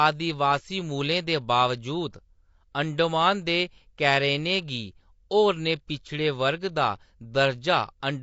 आदिबासी मूलें दे बावजूद, अंडमान दे कैरनें गी होरनें पिछड़े वर्ग दा दर्जा